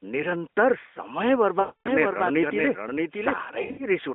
निरन्तर समय बर्बाद गर्ने रणनीतिले साह्रै रिस